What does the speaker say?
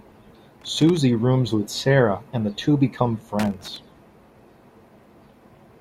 Suzy rooms with Sara, and the two become friends.